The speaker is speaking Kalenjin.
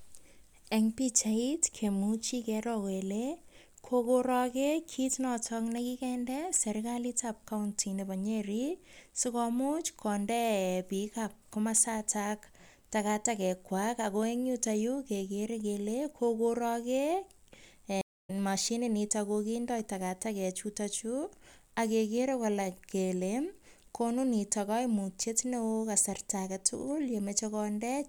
Eng pichait kemuchi kero kole kokoroge kit notok nekokende serkalitab kaunti nebo nyeri sikomuch konde pikab komosatak takatakek kwai. Ako eng yutoyu kegere kele kokoroge mashinit nitok kindoi takatakek ak kegere kokeny kele konu nitok koimutiet neo eng kasarta age tugul yemachei konde